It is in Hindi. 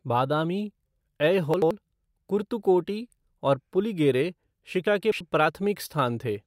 बादामी, ऐहोल, कुर्तुकोटी और पुलिगेरे शिक्षा के प्राथमिक स्थान थे।